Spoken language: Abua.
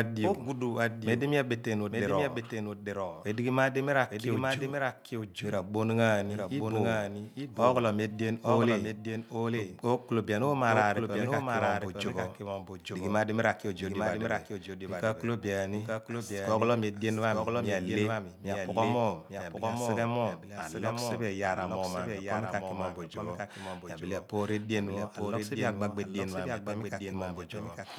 Ogudu adio mem lo mia meten diroogh edighi maar di mi ra ki ojo mi raboon ghani iboom ogho lo mi edean oheh okolobian omo araar pho ipe mi kaki mum bo ojo pho edighi maar di mi ra ki ojo dio pho adiphe me kakolobiani oghoolo mi edien pho ami mia aheh mea a phughool mum ma behe a sighe moum mia lough siphe iyaar pho opo mi kakimom bo ojo pho mia puur edien pho mie loogh siphe asigbaba pho edien pho a mi epe mi ki